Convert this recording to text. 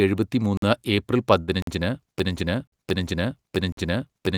എഴുപത്തിമൂന്ന് ഏപ്രിൽ പതിനഞ്ചിന്